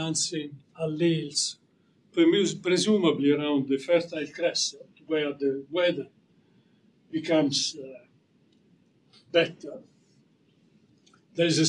enhancing alleles, presumably around the fertile crescent, where the weather becomes uh, better. There is a